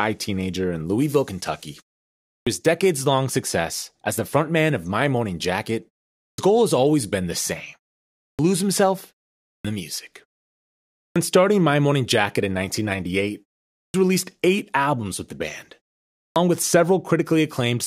teenager in Louisville, Kentucky, his decades long success as the frontman of My Morning Jacket, his goal has always been the same lose himself the music. Since starting My Morning Jacket in 1998, he's released eight albums with the band, along with several critically acclaimed